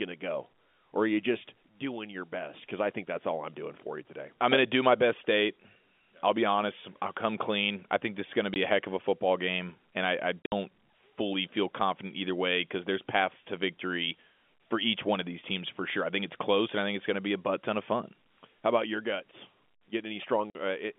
going to go? Or are you just doing your best? Because I think that's all I'm doing for you today. I'm going to do my best, State. I'll be honest. I'll come clean. I think this is going to be a heck of a football game, and I, I don't fully feel confident either way because there's paths to victory for each one of these teams for sure. I think it's close, and I think it's going to be a butt ton of fun. How about your guts? Getting any strong uh,